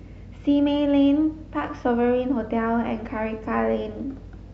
Simei Lane Parc Sovereign Hotel and Karikal Lane